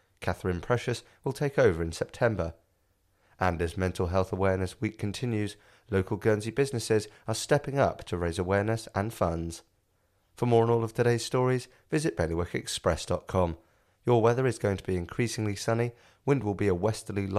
Catherine Precious will take over in September. And as Mental Health Awareness Week continues, local Guernsey businesses are stepping up to raise awareness and funds. For more on all of today's stories, visit bailiwickexpress.com. Your weather is going to be increasingly sunny, wind will be a westerly